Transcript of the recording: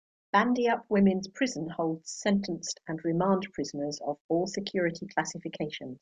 Bandyup Women's Prison holds sentenced and remand prisoners of all security classifications.